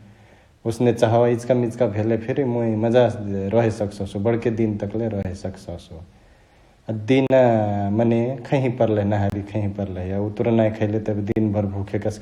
ओसने चाहवा इचिकामिचिका भेले फेरी मुइ मजासे रहे सक्ससु बड्के दिन तकले रहे सक्ससु । अ दिना मने खैही पर्लही नहारी खैही पर्लहि, उतुरा नंही खैले त दिन भरी भुखे कस्के